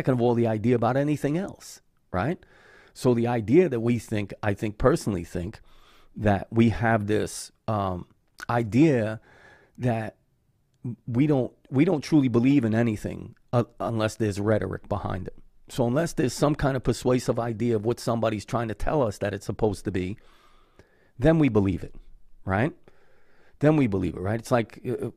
second of all, the idea about anything else, right? So the idea that we think, I think personally think, that we have this um, idea that we don't we don't truly believe in anything uh, unless there's rhetoric behind it. So unless there's some kind of persuasive idea of what somebody's trying to tell us that it's supposed to be, then we believe it, right? Then we believe it, right? It's like uh, uh,